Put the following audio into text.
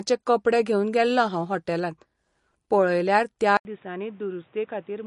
कपडे घेवन गेल्लों हांव हॉटेलांत, पळयल्यार त्या दिसांनी दुरुस्तेखातीर